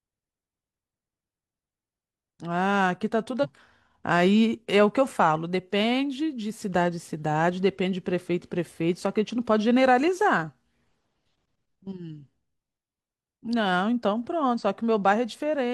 Ah, aqui tá tudo asfaltado, amigo. Aí é o que eu falo, depende de cidade em cidade, depende de prefeito e prefeito, só que a gente não pode generalizar. Hum. Não, então pronto, só que o meu bairro é diferente.